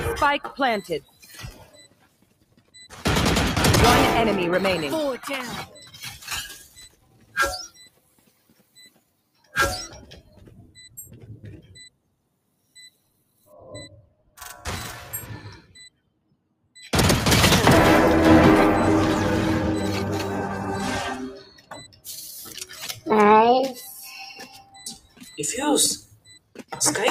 Spike planted. One enemy remaining. Four down. Nice. Diffuse. Sky.